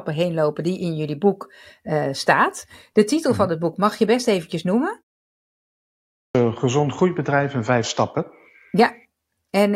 heen lopen die in jullie boek uh, staat. De titel van mhm. het boek mag je best eventjes noemen. Ja, uh, Gezond Bedrijf in Vijf Stappen. Ja, en